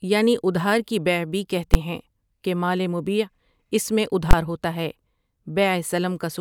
یعنی ادھار کی بیع بھی کہتے ہیں کہ مال مبیع اس میں ادھار ہوتا ہے بیع سلم کا